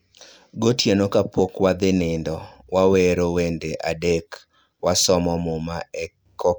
Gotieno ka pok wadhi nindo, wawero wende adek., wasomo muma e koka